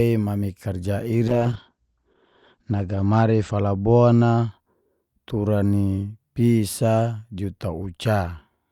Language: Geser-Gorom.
mami karja ira nagamari falabon a tura ni pis a juta uca,